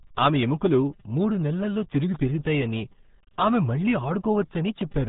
ఆమె ఎముకలు మూడు నెలల్లో తిరిగి పెరుగుతాయని, ఆమె మళ్ళీ అడుకోవచ్చని చెప్పారు.